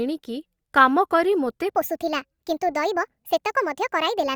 ତେଣିକି କାମ କରି ମୋତେ ପୋଷୁଥିଲା, କିନ୍ତୁ ଦଇବ ସେତକ ମଧ୍ୟ କରାଇ ଦେଲା